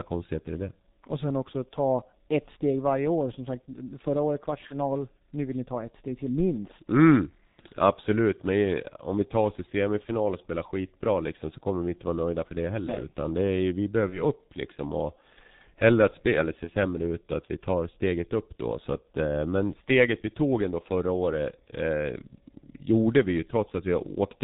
konstigheter i det. Och sen också ta ett steg varje år. Som sagt, förra året kvartsfinal, nu vill ni ta ett steg till minst. Mm. Absolut, men om vi tar oss till semifinal och spelar skitbra liksom, så kommer vi inte vara nöjda för det heller. Nej. Utan det är, vi behöver upp liksom. Och hellre att spelet ser sämre ut, att vi tar steget upp då. Så att, eh, men steget vi tog ändå förra året eh, gjorde vi ju, trots att vi åkte